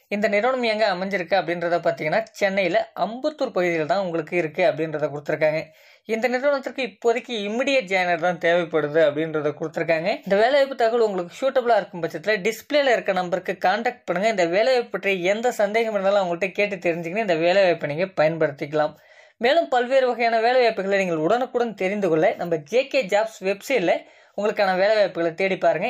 இந்த நிறுவனம் எங்கே அமைஞ்சிருக்கு அப்படின்றத பார்த்தீங்கன்னா சென்னையில் அம்புத்தூர் பகுதியில் தான் உங்களுக்கு இருக்குது அப்படின்றத கொடுத்துருக்காங்க இந்த நிறுவனத்திற்கு இப்போதைக்கு இம்மிடியட் ஜாயினர் தான் தேவைப்படுது அப்படின்றத கொடுத்துருக்காங்க இந்த வேலைவாய்ப்பு தகவல் உங்களுக்கு சூட்டபுளாக இருக்கும் பட்சத்தில் டிஸ்பிளேல இருக்க நம்பருக்கு காண்டாக்ட் பண்ணுங்கள் இந்த வேலைவாய்ப்பு பற்றி எந்த சந்தேகம் இருந்தாலும் அவங்கள்ட்ட கேட்டு தெரிஞ்சுக்கணும் இந்த வேலைவாய்ப்பை நீங்கள் பயன்படுத்திக்கலாம் மேலும் பல்வேறு வகையான வேலைவாய்ப்புகளை நீங்கள் உடனுக்குடன் தெரிந்து கொள்ள நம்ம ஜேகே ஜாப்ஸ் வெப்சைட்டில் உங்களுக்கான வேலைவாய்ப்புகளை தேடி பாருங்கள்